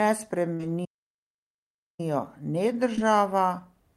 ne spremenijo ne država,